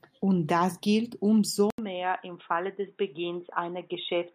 Und das gilt umso mehr im Falle des Beginns einer